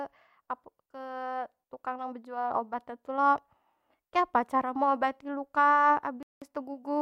ke tukang nang bejual obatnya tu lo. Kayapa cara meobati luka abis tegugur